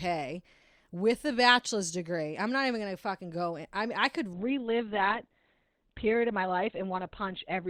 pay, with a bachelor's degree. I'm not even gonna fucking go. In. I mean, I could relive that period of my life and want to punch